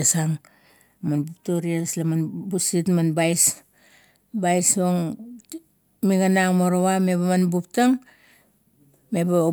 ties, man bukto ties la busit man bais o migana ang morowa, me baman buptang leba o